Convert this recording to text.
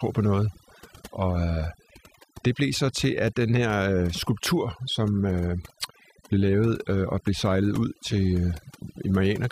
tror på noget. Og øh, det blev så til, at den her øh, skulptur, som øh, blev lavet øh, og blev sejlet ud til øh, i Marianergraven,